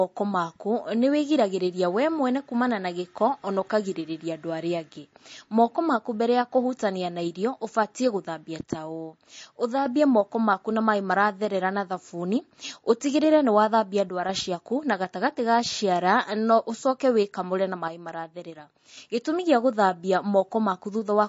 moko maku nĩ wĩgiragĩrĩria we mwene kumana na gĩko, ona ũkagirĩrĩria andũ arĩa angĩ. Moko maku mbere ya kũhutania na irio ũbatiĩ gũthambia ta ũũ, ũthambie moko maku na maĩ maratherera na thabuni, ũtigĩrĩre nĩ wathambia ndwara ciaku na gatagatĩ ga ciara na ũcoke wĩkamũre na maĩ maratherera. Gĩtumi gĩa gũthambia moko maku thutha wa